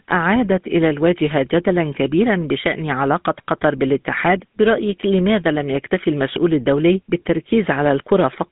أعادت إلى الواجهة جدلا كبيرا بشأن علاقة قطر بالاتحاد برأيك لماذا لم يكتفي المسؤول الدولي بالتركيز على الكرة